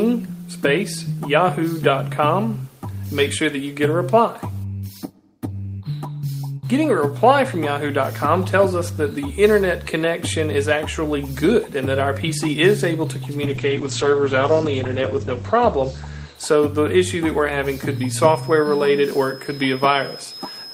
ping space yahoo.com, make sure that you get a reply. Getting a reply from yahoo.com tells us that the internet connection is actually good and that our PC is able to communicate with servers out on the internet with no problem so the issue that we're having could be software related or it could be a virus. Now we're